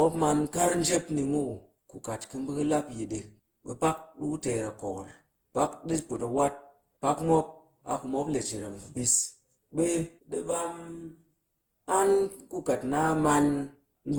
mop man kar njep ni muw. Ku kat ka mbaa ka lap yi ɗik, ɓe pak, ɗiku teer a kokor. Pak ɗi put a wat. Pak mop, a ku mop le cirem ku bis. Ɓe ɗi ɓam an ku kat naa man